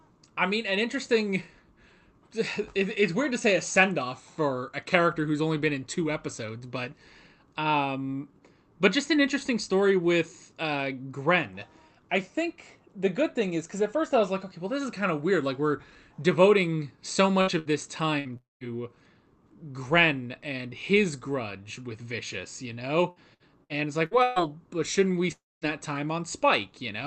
I mean, an interesting. It's weird to say a send off for a character who's only been in two episodes, but um, but just an interesting story with uh, Gren. I think the good thing is because at first I was like, okay, well, this is kind of weird. Like we're devoting so much of this time to Gren and his grudge with Vicious, you know. And it's like, well, but shouldn't we that time on Spike, you know?